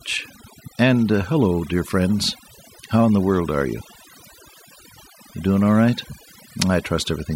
much. And uh, hello, dear friends. How in the world are you? You doing all right? I trust everything's